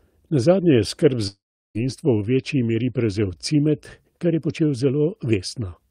Nazadnje je skrb gospodinjstvo v večji meri prevzel Cimet, kar je počel zelo vestno.